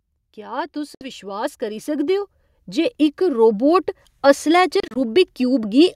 क्या तुस विश्वास करी सकदे ओ जे इक रोबोट असलै च रूबिक क्यूब गी